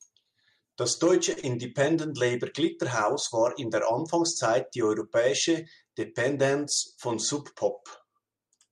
Das deutsche Independent-Label Glitterhouse war in der Anfangszeit die europäische Dependance von Sub Pop.